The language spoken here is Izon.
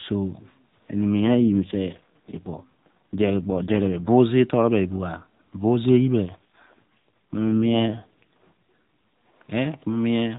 emien ye sei dere kpo yere bos eh forn ebagha bo seh ye mien mein